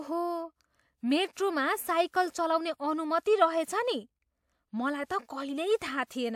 ओहो! मेट्रोमा साइकल चलाउने अनुमति रहेछ नि। मलाई त कहिल्यै थाहा थिएन।